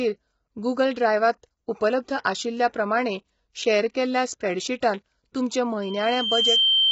Google ड्रायवा त उपलब्ध आशिल्ल्या प्रमाणें शेअर केल्ल्या स्प्रेडशीटांत तुमचें म्हयन्याळें बजेट